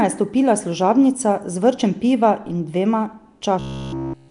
je stopila služabnica z vrčem piva in dvema čašama.